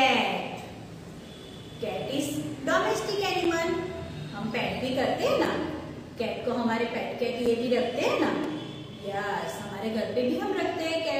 cat cat is domestic animal हम pat भी करते हैं ना कैट को हमारे पेट कैट ये भी रखते हैं ना यस हमारे घर पे भी हम रखते हैं